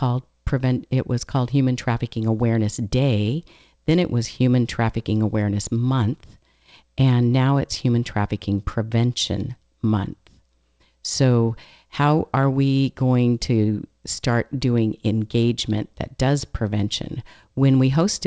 called prevent it was called Human Trafficking Awareness Day, then it was Human Trafficking Awareness Month, and now it's Human Trafficking Prevention Month. So, how are we going to start doing engagement that does prevention? When we hosted